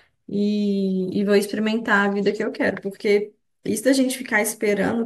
e, e vou experimentar a vida que eu quero, porque isso da gente ficar esperando, o